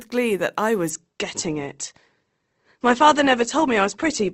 glee that I was getting it. My father never told me I was pretty,